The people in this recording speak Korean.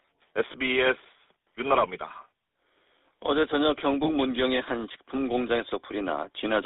SBS 윤나라입니다. 어제 저녁 경북 문경의 한 식품 공장에서 불이 나 진화